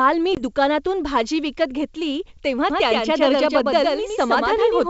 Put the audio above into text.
काल मी दुकानातून भाजी विकत घेतली तेव्हा त्यांच्या दर्जाबद्दल मी समाधानी होतो.